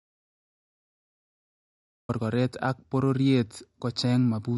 chenamukorkoreet ak borobyeet kocheng�